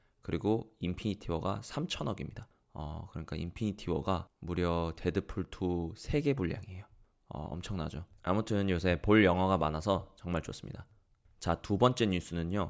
그리고 인피니티 워가 3천억입니다. 어, 그러니까 인피니티 워가 무려 데드풀 2 3개 분량이에요. 어, 엄청나죠. 아무튼 요새 볼 영화가 많아서 정말 좋습니다. 자, 두 번째 뉴스는요.